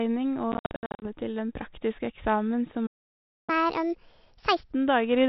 og øve til den praktiske eksamen, som er om seksten dager i